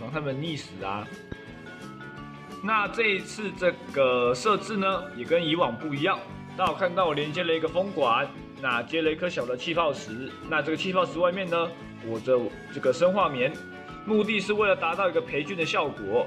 防它们溺死啊！那这一次这个设置呢，也跟以往不一样。那我看到我连接了一个风管，那接了一颗小的气泡石，那这个气泡石外面呢，我的这个生化棉。目的是为了达到一个培训的效果，